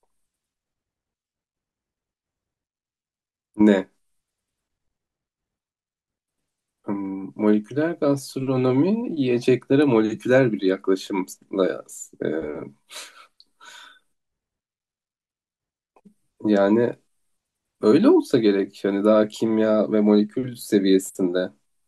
Ne? Hmm, Moleküler gastronomi yiyeceklere moleküler bir yaklaşımla e, yani öyle olsa gerek hani daha kimya ve molekül seviyesinde.